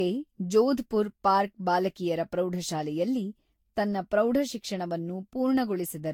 Jodhpur park ಬಾಲಕಿಯರ ಪ್ರೌಢಶಾಲೆಯಲ್ಲಿ ತನ್ನ ಪ್ರೌಢಶಿಕ್ಷಣವನ್ನು ಪೂರ್ಣಗೊಳಿಸಿದರು.